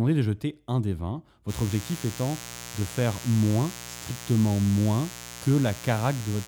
demander de jeter un des 20, votre objectif étant de faire moins, strictement moins, que la carac de votre